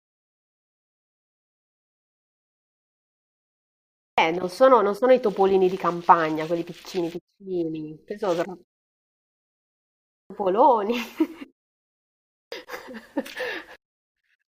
Eh, non sono non sono i topolini di campagna, quelli piccini piccini, penso sono topoloni.